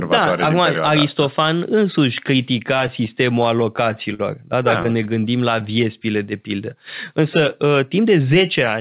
conservatoare. Da, acum, perioada. Aristofan însuși critica sistemul alocațiilor, da, dacă da. ne gândim la viespile de pildă. Însă, uh, timp de 10 ani,